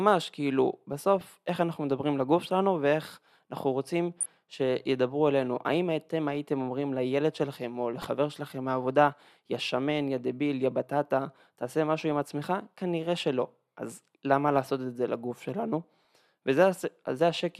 ממש כאילו בסוף איך אנחנו מדברים לגוף שלנו ואיך אנחנו רוצים שידברו אלינו. האם אתם הייתם אומרים לילד שלכם או לחבר שלכם מהעבודה, יא שמן, יא דביל, יא בטטה, תעשה משהו עם עצמך? כנראה שלא. אז למה לעשות את זה לגוף שלנו? וזה השקר